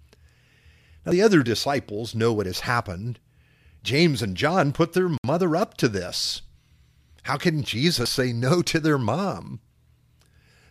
Now, the other disciples know what has happened. James and John put their mother up to this. How can Jesus say no to their mom?